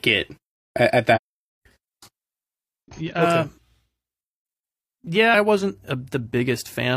it at, at that Yeah. Uh, okay yeah, I wasn't a, uh, the biggest fan